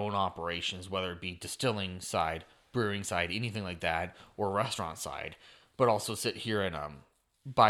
own operations, whether it be distilling side, brewing side, anything like that, or restaurant side but also sit here and um, buy